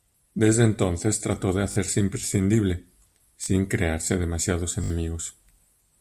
Desde entonces, trató de hacerse imprescindible, sin crearse demasiados enemigos.